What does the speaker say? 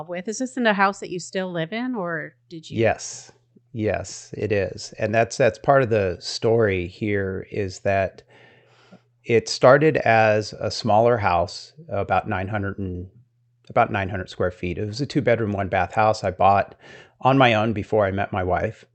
with. Is this in a house that you still live in, or did you? Yes, yes, it is, and that's that's part of the story here. Is that it started as a smaller house, about nine hundred and about nine hundred square feet. It was a two bedroom, one bath house I bought on my own before I met my wife,